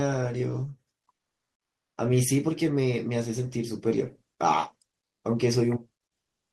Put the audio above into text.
A mí sí porque me, me hace sentir superior. Ah, aunque soy un,